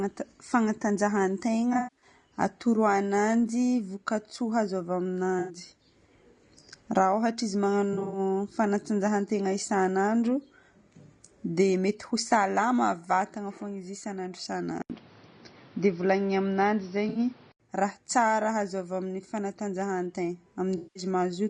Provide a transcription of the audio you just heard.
fanata- fanatanjahan-tegna: atoro ananjy vokatsoa azo avy aminanjy. Raha ôhatra izy magnano fanatanjahan-tegna isan'andro, dia mety ho salama vatagna fôgna izy isan'andro isan'andro. Dia volagnina aminanjy zegny raha tsara azo avy amin'ny fanatanjahan-tegna, aminjay izy mazoto